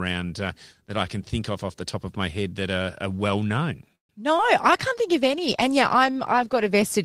around uh, that I can think of off the top of my head that are, are well known. No, I can't think of any. And yeah, I'm I've got a vested